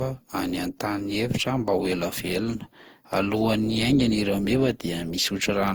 any an-tany efitra mba ho ela velona: alohan'ny hiainga ny rameva dia misotro rano